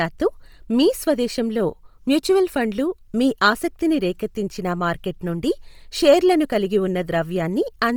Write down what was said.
మీ స్వదేశంలో మ్యూచువల్ ఫండ్లు మీ ఆసక్తిని రేకెత్తించిన మార్కెట్ నుండి షేర్లను కలిగి ఉన్న ద్రవ్యాన్ని